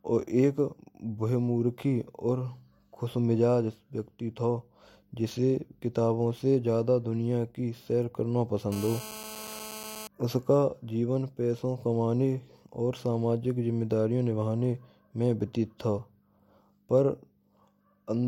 aur ek vahmurkhi aur khushmijaj vyakti tha jise kitabon se jyada duniya ki sair karna pasand ho. Uska jivan paison kamane aur samajik jimmedaariya nibhaane mein vyatit tha par andar